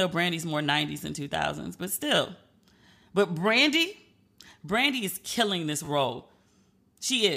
though Brandy's more 90s and 2000s, but still. But Brandy, Brandy is killing this role. She